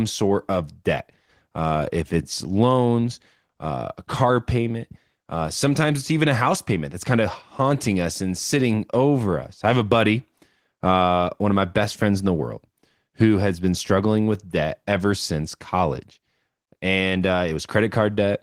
sort of debt, uh, if it's loans, uh, a car payment. Uh, sometimes it's even a house payment that's kind of haunting us and sitting over us. I have a buddy uh, one of my best friends in the world, who has been struggling with debt ever since college. And uh, it was credit card debt.